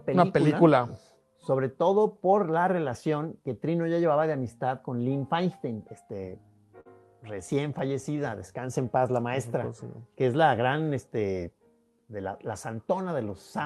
película. Una película. Sobre todo por la relación que Trino ya llevaba de amistad con Lynn Feinstein, este recién fallecida, descanse en paz la maestra, pues que es la gran, este, de la, santona de los